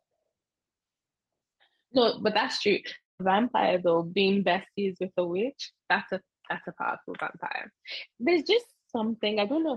No, but that's true. vampire though, being besties with a witch, that's a that's a powerful vampire. There's just something I don't know.